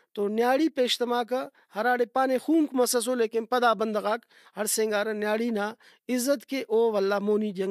تو نیاڑی پیشتماکہ ہراڑے پانے خونک مسسو لیکن پدا بندغاک ہڑسینگارہ نیاڑی نا عزت کہ او ولا مونی جنگے